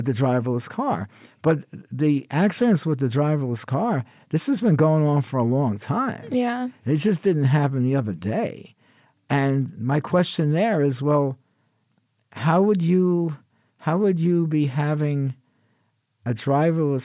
the driverless car. But the accidents with the driverless car, this has been going on for a long time. Yeah. It just didn't happen the other day. And my question there is, well, how would you how would you be having a driverless